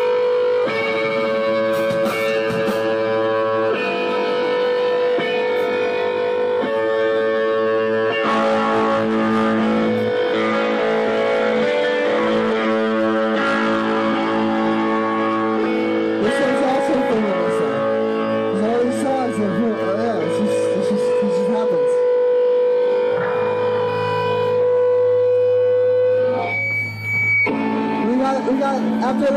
after